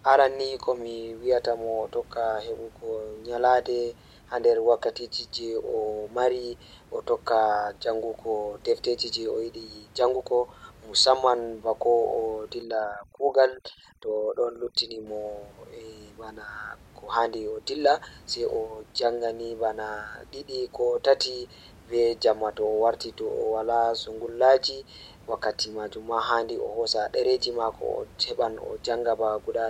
Aranni komi wiyata mo otokka heɓugo nyalanɗe jei So mbaɗɗo maa ena yiya njangude deftere caɗeele, miɗo waɗtiraa: Yo waɗtu ngantangal ngal e ngantangal ngal ngam heɓde hollire njangde, e yo waɗtu waylude jammaaji kala kadi ngam njippa njangde. Yo mbaɗɗo maa waɗtu anndude waawde ɓeɓɓe deftere ɗe aranii kadi waɗtu jaangata haanude kala